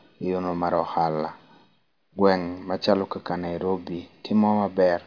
e yo no mar ohala. Gweng' machalo kaka Nairobi timo maber